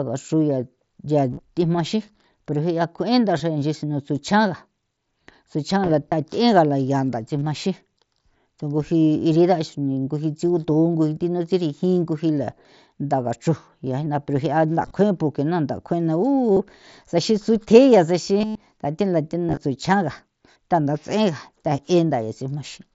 nthagaxuu yaa thijmaxin pero jian kuethaje nche suchaga suchaga thath'e galaya tsijmaxin tsuguxin herida xini ningo jii thu ngui ko jinla ntha gachru ko jian pero nthakjue porke saxisuthea sexin ngathela thena tsuin chjaga thanda ts'ega tha enda e simaxin'.